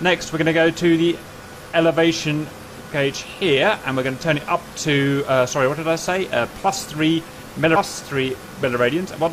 next we're going to go to the elevation gauge here, and we're going to turn it up to, uh, sorry, what did I say? Uh, plus 3 Plus 3 milliradians. And what